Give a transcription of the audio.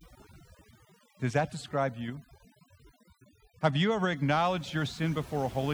Does that describe you? Have you ever acknowledged your sin before a holy